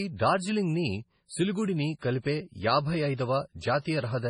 డార్జిలింగ్ని సిలిగుడిని కలిపే యాభై ఐదవ జాతీయ